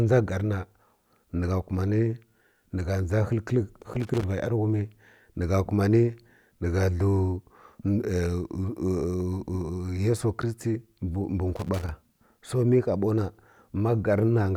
dʒa gur na ni gha kumani ni dʒa həlk rə va yanighum ni gha kuma ni nə gha dləw yəso kristi mbə wkaɓa gha so mi ha baw na ma gar na na nga